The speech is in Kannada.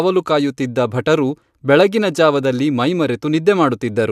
ಕಾವಲುಕಾಯುತ್ತಿದ್ದ ಭಟರು ಬೆಳಗಿನ ಜಾವದಲ್ಲಿ ಮೈಮರೆತು ನಿದ್ದೆ ಮಾಡುತ್ತಿದ್ದರು